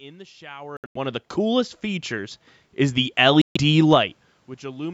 in the shower, and one of the coolest features is the LED light, which illuminates